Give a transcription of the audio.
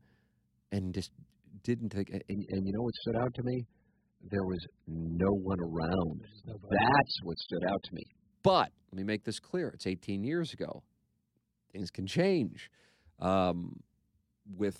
and just didn't think, and, and you know what stood out to me? There was no one around. That's what stood out to me. But let me make this clear it's 18 years ago. Things can change. Um, with